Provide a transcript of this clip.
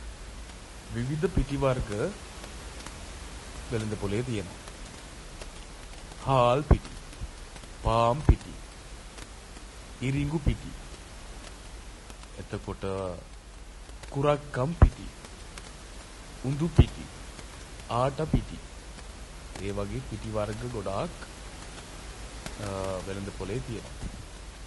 විවිධ පිටි වර්ග වෙළඳ පොලේ තියෙනවා. හාල් පිටි පාන් පිටි ඉරිඟු පිටි එතකොට කුරක්කන් පිටි උඳු පිටි ආටා පිටි ඒ පිටි වර්ග ගොඩාක් වෙළඳ පොලේ තියෙනවා.